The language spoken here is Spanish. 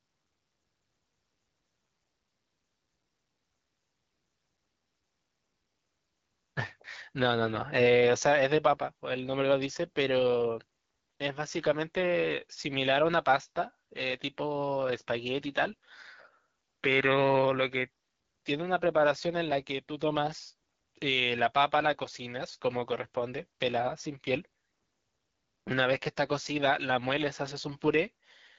No, no, no. Eh, o sea, es de papa, pues el nombre lo dice, pero es básicamente similar a una pasta, eh, tipo espagueti y tal, pero lo que tiene una preparación en la que tú tomas eh, la papa, la cocinas como corresponde, pelada, sin piel. Una vez que está cocida, la mueles, haces un puré